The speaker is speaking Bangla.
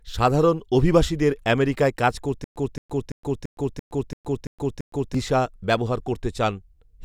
সাধারণ অভিবাসীদের আমেরিকায় কাজ করতে ভিসা ব্যবহার করতে চান